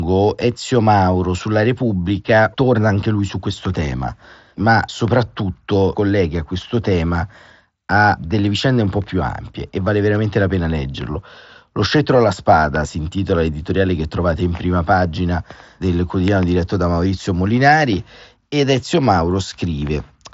Ezio Mauro sulla Repubblica torna anche lui su questo tema ma soprattutto colleghi a questo tema a delle vicende un po' più ampie e vale veramente la pena leggerlo. Lo scettro alla spada si intitola l'editoriale che trovate in prima pagina del quotidiano diretto da Maurizio Molinari ed Ezio Mauro scrive